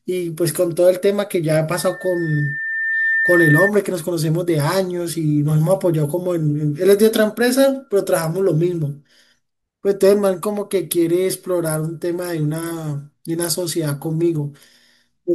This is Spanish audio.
y pues con todo el tema que ya ha pasado con, con el hombre, que nos conocemos de años y nos hemos apoyado como en, en- él es de otra empresa, pero trabajamos lo mismo. Pues entonces, el man como que quiere explorar un tema de una, de una sociedad conmigo.